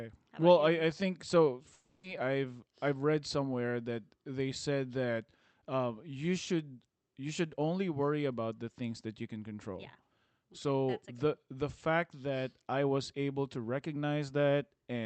Well, I, I think so. For me, I've I've read somewhere that they said that um, you should you should only worry about the things that you can control. Yeah. So the the fact that I was able to recognize that